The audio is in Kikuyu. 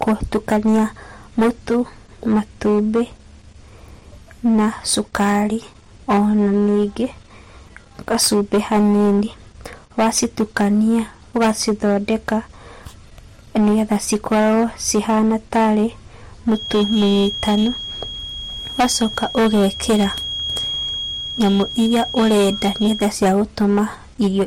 gũtukania mũtu, matumbĩ na cukari, ona ningĩ gacumbĩ hanini. Wacitukania ũgacithondeka nĩgetha cikorwo cihana tarĩ mũtu mũnyitanu. Ũgacoka ũgekĩra nyamũ iria ũrenda nĩgetha cia gũtũma irio